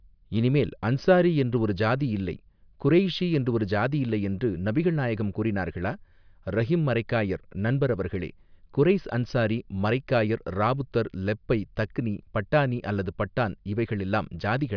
இனிமேல் அன்சாரி என்று ஒரு ஜாதி இல்லை குரேய்ஷி என்று ஒரு ஜாதி இல்லை என்று நபிகள் நாயகம் கூறினார்களா ரஹிம் மரைக்காயர் நண்பர் அவர்களே குரைஸ் அன்சாரி மரைக்காயர் ராவுத்தர் லெப்பை தக்னி பட்டானி அல்லது பட்டான் இவைகள் எல்லாம் ஜாதிகளா.